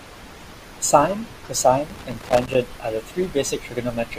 Sine, cosine and tangent are three basic trigonometric